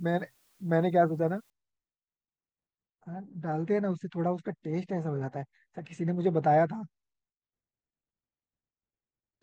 मैंने मैंने क्या सोचा ना हाँ, डालते हैं ना उससे थोड़ा उसका टेस्ट ऐसा हो जाता है अच्छा किसी ने मुझे बताया था